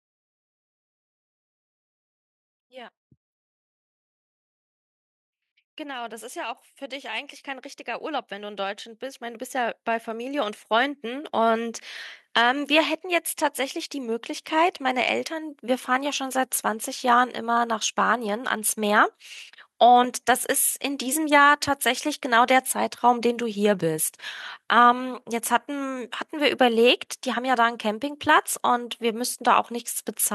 Ja. Genau, das ist ja auch für dich eigentlich kein richtiger Urlaub, wenn du in Deutschland bist. Ich meine, du bist ja bei Familie und Freunden und ähm, wir hätten jetzt tatsächlich die Möglichkeit, meine Eltern, wir fahren ja schon seit 20 Jahren immer nach Spanien ans Meer und das ist in diesem Jahr tatsächlich genau der Zeitraum, den du hier bist. Ähm, jetzt hatten, hatten wir überlegt, die haben ja da einen Campingplatz und wir müssten da auch nichts